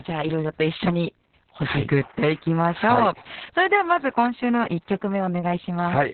じゃあいろいろと一緒にほじくっていきましょう、はい、それではまず今週の1曲目お願いします、はい、